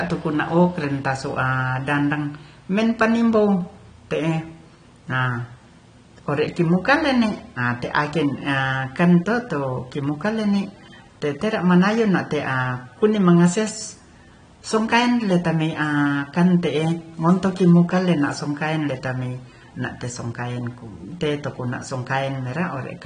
tukuna oken ta sua dandang men panimbou te'e ore kimuka ini teate kan teto kimuka lene tetera manayen na te a kuni mangase sungkan le ta mei a kan te'e ngonto ki muka leita me a kante te'e ngonto ki muka le na sungkaileta mi na te sungkai no teto na sungkai mera one